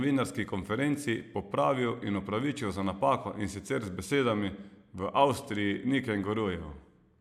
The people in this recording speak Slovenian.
novinarski konferenci popravil in opravičil za napako, in sicer z besedami: "V Avstriji ni kengurujev.